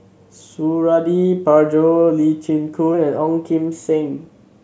Suradi Parjo Lee Chin Koon and Ong Kim Seng